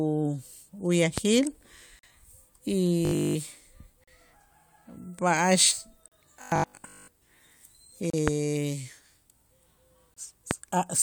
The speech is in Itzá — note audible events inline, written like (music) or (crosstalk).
u- uyajil y b'a'ax a' (hesitation) a'